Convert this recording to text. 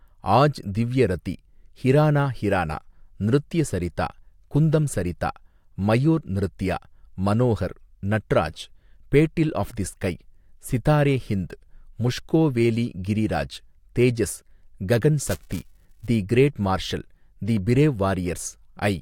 ஆஜ் திவ்ய ரதி, ஹிரானா ஹிரானா, நிருத்ய சரிதா, குந்தம் Sarita, Mayur Nritya, Manohar, Natraj, battle of the sky, Sitare Hind, Mushkoh valley Giri Raj, Tejas, Gagan Shakti, the great marshal, the brave warriors, I.